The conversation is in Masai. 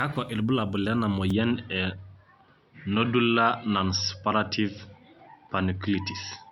kakua irbulabol lena moyian e nodular nonsuppurative panniculitis